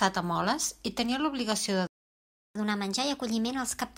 a Moles i tenia l'obligació de donar menjar i acolliment als